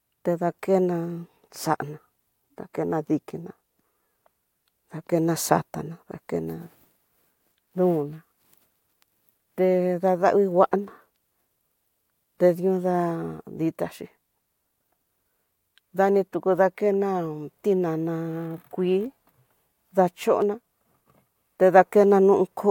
te dakena xa'ana te dakena dikiná, dakena xatana dakena nuuna te dadangui nguana te di'ó nda ditaxhi, dani tuku dakena tinana kuii ndachona ta dakena niun